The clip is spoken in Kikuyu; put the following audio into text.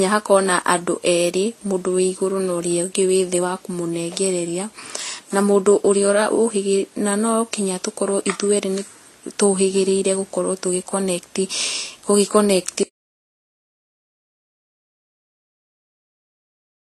hakorwo na andũ erĩ, mũndũ wĩ igũru na ũrĩa ũngĩ wĩ thĩ wa kũmũnengereria, na mũndũ ũrĩa ũhĩgĩna nonginya tũkorwo ithuerĩ nĩ tũhĩgĩrĩire gũkorwo tũgĩ connect gũgĩ connect